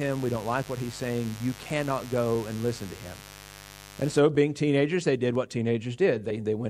him. We don't like what he's saying. You cannot go and listen to him. And so, being teenagers, they did what teenagers did. They, they